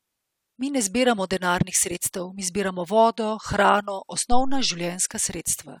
Mi ne zbiramo denarnih sredstev, mi zbiramo vodo, hrano, osnovna življenjska sredstva.